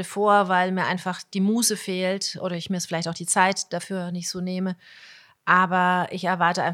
vor, weil mir einfach die Muße fehlt oder ich mir vielleicht auch die Zeit dafür nicht so nehme. Aber ich erwarte